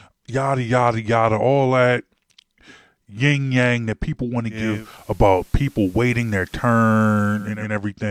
yada yada yada all that yin yang that people want to give about people waiting their turn and everything,